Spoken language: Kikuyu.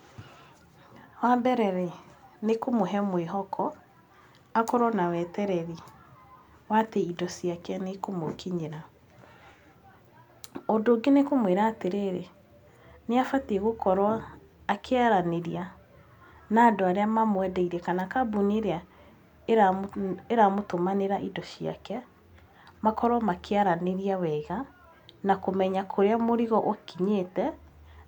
Wambere rĩ nĩ kũmũhe mwĩhoko akorwo na wetereri wa atĩ indo ciake nĩ ikũmũkinyĩra. Ũndũ ũngĩ nĩ kũmwĩra atĩrĩrĩ nĩ abatiĩ gũkorwo akĩaranĩria na andũ arĩa mamũendeirie kana kambuni ĩrĩa ĩramũtũmanĩra indo ciake. Makorwo makĩaranĩria wega na kũmenya kũrĩa mũrigo ũkinyĩte,